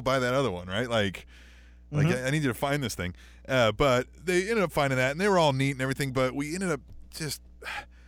buy that other one, right? Like. Like mm-hmm. I, I, need you to find this thing, uh, but they ended up finding that, and they were all neat and everything. But we ended up just